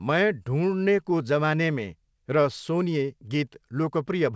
मैं ढुँढने को जमाने मे' र 'सोनिए' गीत लोकप्रिय